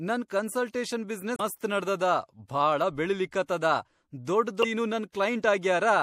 ನನ್ consultation business ಮಸ್ತ್ ನಡದದ ಭಾಳ ಬೆಳಿಲಿಕತ್ತದ, ದೊಡ್ ಮಂದಿನೂ ನನ್ ಕ್ಲೈಂಟ್ ಆಗ್ಯಾರ.